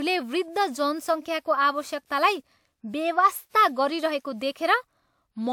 वृद्ध जनसङ्ख्याको आवश्यकतालाई बेवास्ता गरिरहेको देखेर